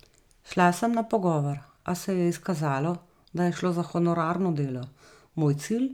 Šla sem na pogovor, a se je izkazalo, da je šlo za honorarno delo, moj cilj